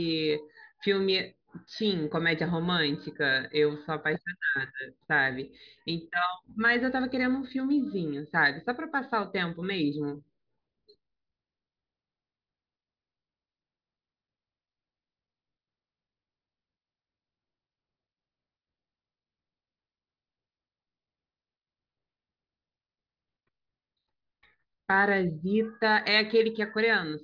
de filme teen, comédia romântica. Eu sou apaixonada, sabe? Então, mas eu tava querendo um filmezinho, sabe? Só para passar o tempo mesmo. Parasita é aquele que é coreano, se